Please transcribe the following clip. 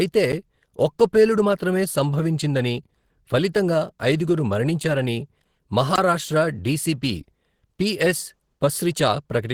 అయితే ఒక్క పేలుడు మాత్రమే సంభవించిందని, ఫలితంగా ఐదుగురు మరణించారని మహారాష్ట్ర డీసీపీ పీఎస్ పస్రిచా